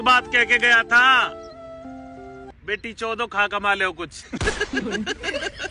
बात कह के गया था बेटी चौदो खा कमा लो कुछ